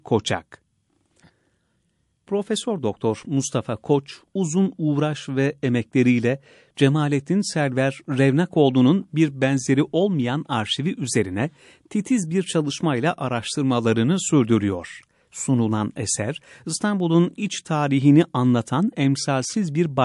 Koçak. Profesör Doktor Mustafa Koç uzun uğraş ve emekleriyle Cemalettin Server Revnakoğlu'nun bir benzeri olmayan arşivi üzerine titiz bir çalışmayla araştırmalarını sürdürüyor. Sunulan eser İstanbul'un iç tarihini anlatan emsalsiz bir